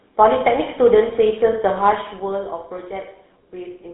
polytechnic student faces the harsh world of projects with